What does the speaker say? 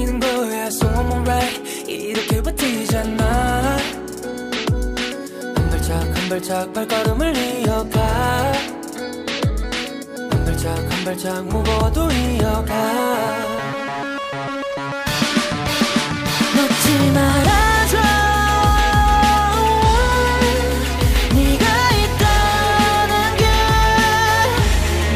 거야 So I'm alright 이렇게 버티잖아 한 발짝 한 발짝 발걸음을 이어가 발짝 한 발짝 무거도 이어가 놓지 마라